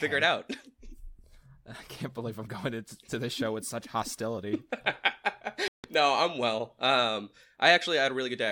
figure it out. I can't believe I'm going to this show with such hostility. no, I'm well. Um, I actually had a really good day.